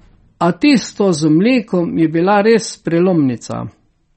A tisto z mlekom je bila res prelomnica.